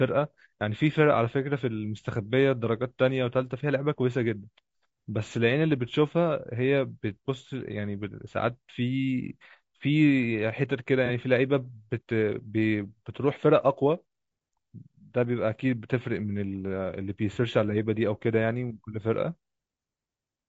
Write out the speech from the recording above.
فرقه يعني في فرق على فكره في المستخبيه درجات تانية وتالتة فيها لعيبه كويسه جدا بس العين اللي بتشوفها هي بتبص يعني بت- ساعات في في حتت كده يعني في لعيبه بت بي- بتروح فرق اقوى ده بيبقى اكيد بتفرق من ال- اللي بيسيرش على اللعيبه دي او كده يعني من كل فرقه